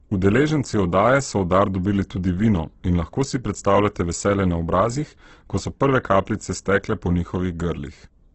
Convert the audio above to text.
Udeleženci oddaje so v dar dobili tudi vino in lahko si predstavljate veselje na obrazih, ko so prve kapljice stekle po njihovih grlih.